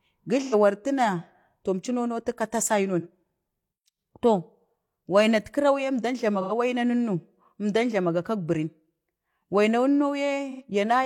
gu jluwartyi na to əmcuna na atu katau saino, to wainatkira yi əmdan jlamaga wainan əmno, əmdan flama ga kaka birin wainan əun ye, ya